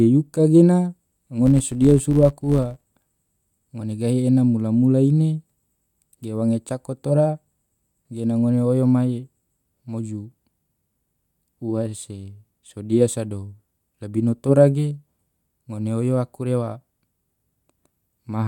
yuka gena ngone sodia suru aku ua, ngone gahi ena mula-mula ine ge wange cako tora gena ngone oyo maya moju, ua se sodia sodo labino tora ge ngone oyo aku rewa,